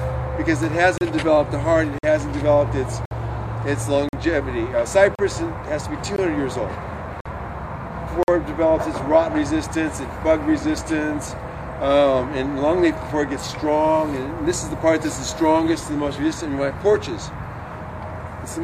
it because it hasn't developed the heart, it hasn't developed its its longevity. Uh, cypress has to be 200 years old before it develops its rot resistance, its bug resistance, um, and longleaf before it gets strong. And this is the part that's the strongest and the most resistant. You want porches. It's the